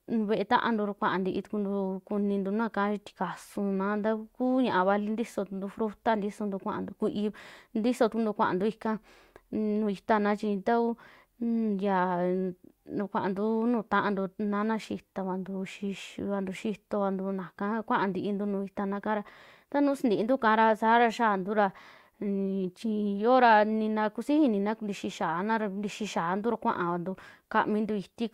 ve'e taantu ra kuaa ntii tukuntu kunintu nakaa, tikasunna takuu kuu ñiaa vali ntisoo tuntu, fruta ntisontu kuaantu kuii ntiso tukuntu kuaantu ika nu'u itana, chii tauu yaa na kuantu nuju taantu, nu nana xitavantu, xixivantu, xiitoantu naka kuaa ntiintu nu itanakara, ta nuu sintiintu ikara sara xiaantu ra chiyoo ra nina kusiji inina kuntixii xa'ana ra, kuntixii xiantu kuavantu kaamintu itii